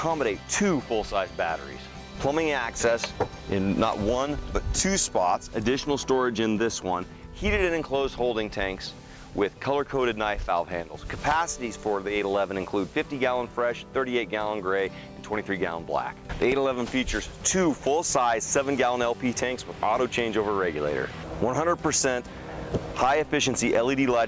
accommodate two full-size batteries. Plumbing access in not one, but two spots, additional storage in this one, heated and enclosed holding tanks, with color-coded knife valve handles. Capacities for the 811 include 50-gallon fresh, 38-gallon gray, and 23-gallon black. The 811 features two full-size 7-gallon LP tanks with auto changeover regulator. 100% high-efficiency LED lighting